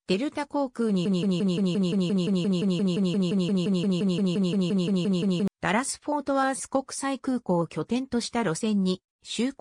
デルタ航空にダラス・フォートワース国際空港を拠点とした路線に就